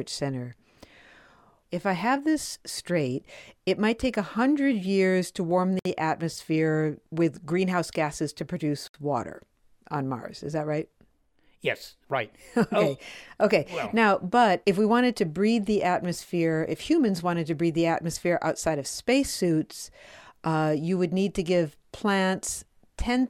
Center. If I have this straight, it might take 100 years to warm the atmosphere with greenhouse gases to produce water on Mars. Is that right? Yes, right. okay. Oh, okay. Well. Now, but if we wanted to breathe the atmosphere, if humans wanted to breathe the atmosphere outside of spacesuits, uh, you would need to give plants